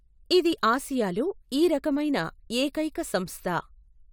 ఇది ఆసియాలో ఈ రకమైన ఏకైక సంస్థ.